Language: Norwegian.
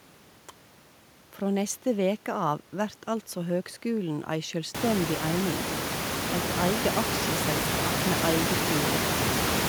Frå neste veke av vert altså høgskulen ei sjølvstendig eining, eit eige aksjeselskap med eige styre.